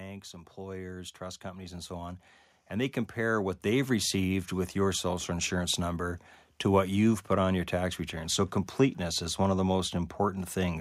banks, employers, trust companies, and so on, and they compare what they've received with your social insurance number to what you've put on your tax return. So completeness is one of the most important things